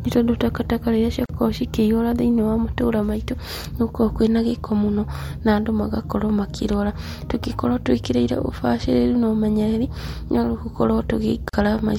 nĩ tondũ takataka rĩrĩa ciakorwo cikĩihũra thĩiniĩ wa matũra maitũ, nĩ gũkoragwo kwĩna gĩko mũno na andũ magakorwo makĩrwara, tũngĩkorwo twĩkĩrĩire ũbacĩrĩri na ũmenyereri, no tũkorwo tũgĩikara